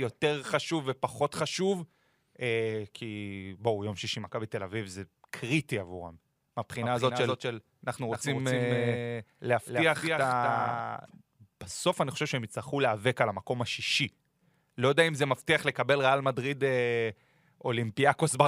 יותר חשוב ופחות חשוב, אה, כי בואו, יום שישי מכבי תל אביב זה קריטי עבורם. מהבחינה הזאת של אנחנו רוצים אה, להבטיח את ה... בסוף אני חושב שהם יצטרכו להיאבק על המקום השישי. לא יודע אם זה מבטיח לקבל ריאל מדריד אה, אולימפיאקוס